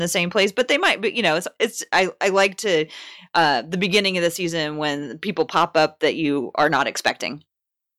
the same place, but they might, but you know, it's, it's, I, I like to, uh, the beginning of the season when people pop up that you are not expecting.